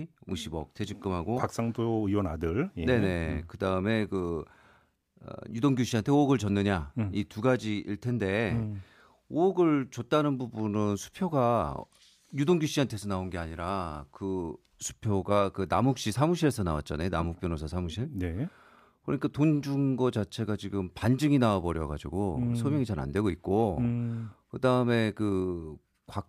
50억 퇴직금하고 박상도 의원 아들. 예. 네네. 음. 그 다음에 어, 그 유동규 씨한테 5억을 줬느냐 음. 이두 가지일 텐데 음. 5억을 줬다는 부분은 수표가 유동규 씨한테서 나온 게 아니라 그 수표가 그 남욱 씨 사무실에서 나왔잖아요. 남욱 변호사 사무실. 네. 그러니까 돈 준 거 자체가 지금 반증이 나와 버려 가지고 음. 소명이 잘 안 되고 있고 음. 그다음에 그